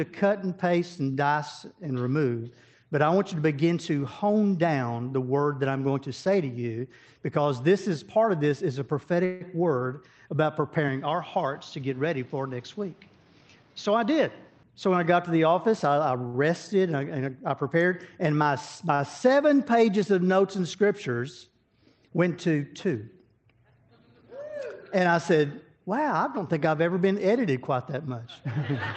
cut and paste and dice and remove, but I want you to begin to hone down the word that I'm going to say to you because this is part of this is a prophetic word about preparing our hearts to get ready for next week. So I did. So when I got to the office, I, I rested and I, and I, prepared, and my, my seven pages of notes and scriptures went to two. And I said, Wow, I don't think I've ever been edited quite that much.